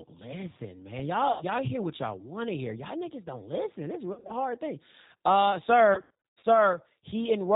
listen, man. Y'all y'all hear what y'all want to hear. Y'all niggas don't listen. It's really a hard thing. Uh, sir, sir, he enrolled.